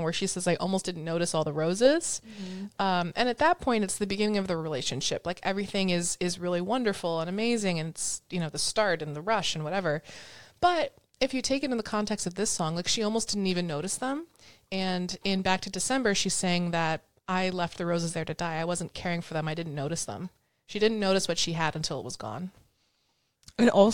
where she says, I almost didn't notice all the roses. Mm-hmm. Um, and at that point, it's the beginning of the relationship. Like everything is, is really wonderful and amazing. And it's, you know, the start and the rush and whatever. But if you take it in the context of this song, like she almost didn't even notice them. And in Back to December, she's saying that I left the roses there to die. I wasn't caring for them. I didn't notice them. She didn't notice what she had until it was gone. And